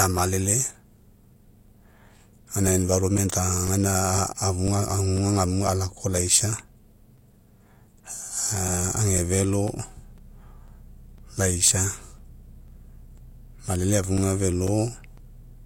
lamalele, gaina environment afuga aguga gamuga laisa. Age felo laisa, malele afuga felo